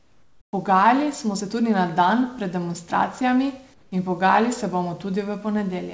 Pogajali smo se tudi na dan pred demonstracijami in pogajali se bomo tudi v ponedeljek.